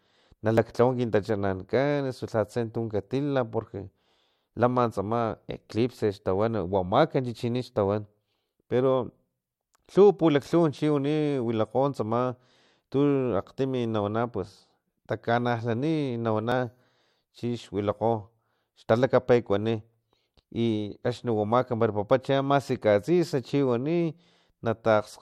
nalaklhawa kin tachanankan osu lhatse tun katila porque lama tsama eclipse xtawan wamak chichini xtawan pero lhuw pulaklhuw chiwani wilakgotsama tu akgtimi nawana pus takanalani nawana chix wilakgo xtalakapekuani axni wamak papa chiama maski katsis chiwani natakgskgalaj